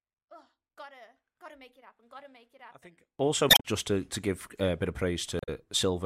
oh gotta gotta make it happen gotta make it happen i think also just to, to give a bit of praise to Silva